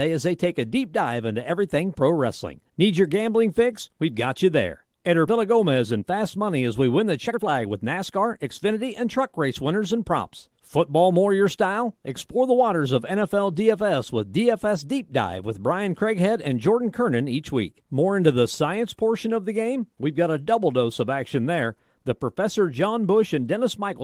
as they take a deep dive into everything pro wrestling. Need your gambling fix? We've got you there. Enter Villagomez and Fast Money as we win the checkered flag with NASCAR, Xfinity, and truck race winners and props. Football more your style? Explore the waters of NFL DFS with DFS Deep Dive with Brian Craighead and Jordan Kernan each week. More into the science portion of the game? We've got a double dose of action there. The professor John Bush and Dennis Michelson